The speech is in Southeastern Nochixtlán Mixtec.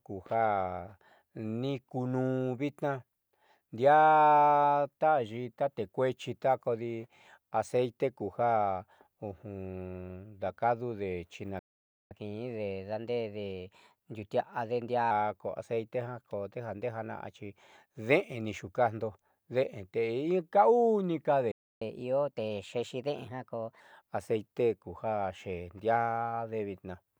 ja ni kunun vitnaa ndiaa te ayii tate tekuexi kodi aceite kuja dakadude chinakinde daande'ede ntiutia'ade ndiaá ko aceite jako nde'e jana'a xideen ni xuukajndo nde'en inkaa uunikade io te xeexinde'en jako aceite kuju xej ndiaade vitnaa.